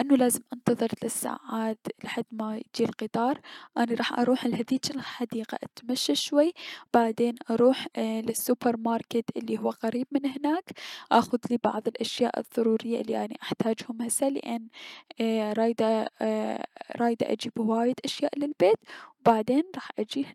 انه لازم انتضر ثلاث ساعات لحد ما يجي القطار، اني راح لهذيج الحديقة اتمشى ضوي، بعدين اروح للسوبرماركيت الي هو قريب من هناك اخذلي بعض الأشياء الضرورية الي اني احتاجهم هسة لأن ايي- رايدة اي- اجيب هواية اشياء للبيت، و بعدين راح اجي